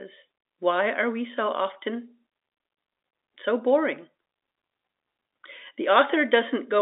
says, "Why are we so often so boring?" The author doesn't go